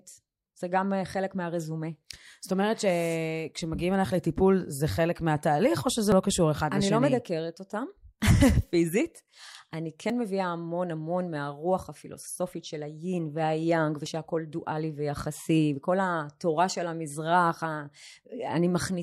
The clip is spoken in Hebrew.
זה גם אה, חלק מהרזומה. זאת אומרת שכשמגיעים אליך לטיפול, זה חלק מהתהליך, או שזה לא קשור אחד אני לא לשני? אני לא מדקרת אותם. פיזית. אני כן מביאה המון המון מהרוח הפילוסופית של היין והיאנג ושהכל דואלי ויחסי וכל התורה של המזרח אני מכניסה